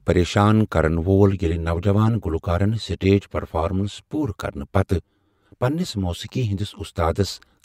پریشان کرن وول ییٚلہ نوجوان گلوکارن سٹیج پرفارمنس پوٗرٕ کرنہٕ پتہٕ پننس موسیقی ہندس استادس